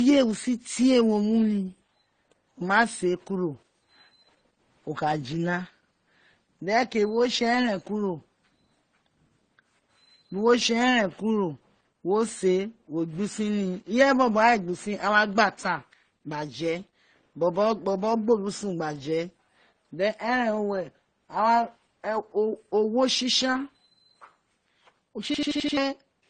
tie win tie wo deroke wo tse eren kuro bu wo tse eren kuro bu wo tse eren kuro wo se wo gbe win ni ireye bobo ain gba win aghan wa gba atan gba win aghan wa gba atan gba je bobo gba orusun gba je then eren wi uwere a owo tsi tsan tsi we